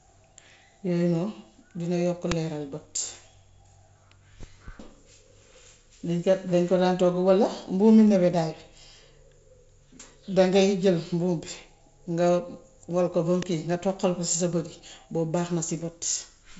loolu moom dana yokku leeraal bët. Biñ ko, dañ ko daan toggu walla mbuumu nebedaay bi, dangay jël mbuum bi, nga wol ko bam kii nga toqol ko ci sa but yi. Boob baax na si bët.